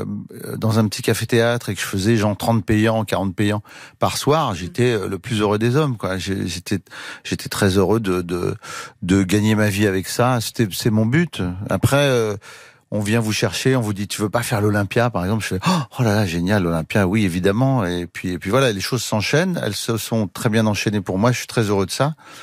dans un petit café-théâtre et que je faisais genre 30 payants, 40 payants par soir, mmh. j'étais le plus heureux des hommes, quoi. J'étais j'étais très heureux de, de, de gagner ma vie avec ça. C'était c'est mon but. Après on vient vous chercher, on vous dit tu veux pas faire l'Olympia par exemple, je fais oh, oh là là génial l'Olympia, oui évidemment et puis et puis voilà les choses s'enchaînent, elles se sont très bien enchaînées pour moi, je suis très heureux de ça.